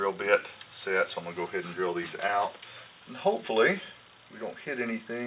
drill bit set, so I'm going to go ahead and drill these out. And hopefully we don't hit anything